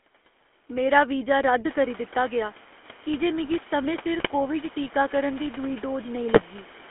मेरा वीजा रद्द करी दित्ता गेआ की जे मिगी समें सिर कोविड टीकाकरण दी दूई डोज नेईं लग्गी।